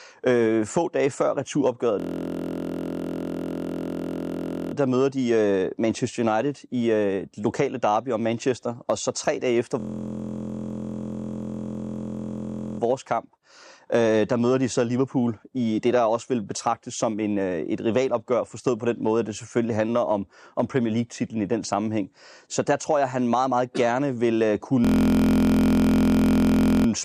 øh, få dage før returopgøret, der møder de øh, Manchester United i øh, det lokale derby om Manchester, og så tre dage efter vores kamp, Øh, der møder de så Liverpool i det, der også vil betragtes som en, øh, et rivalopgør, forstået på den måde, at det selvfølgelig handler om, om Premier League-titlen i den sammenhæng. Så der tror jeg, at han meget, meget gerne vil øh, kunne